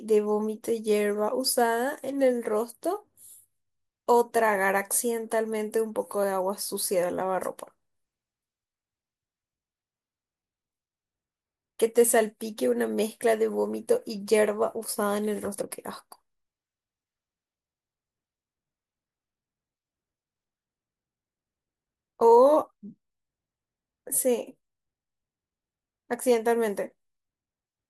de vómito y hierba usada en el rostro o tragar accidentalmente un poco de agua sucia del lavarropa. Que te salpique una mezcla de vómito y hierba usada en el rostro, qué asco. O, sí, accidentalmente.